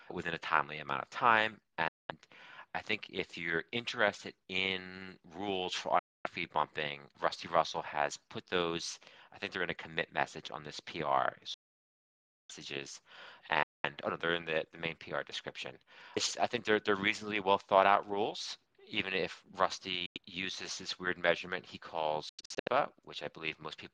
within a timely amount of time. And I think if you're interested in rules for fee bumping, Rusty Russell has put those, I think they're in a commit message on this PR. So messages and, oh no, they're in the, the main PR description. It's, I think they're, they're reasonably well thought out rules even if Rusty uses this weird measurement he calls SIPA, which I believe most people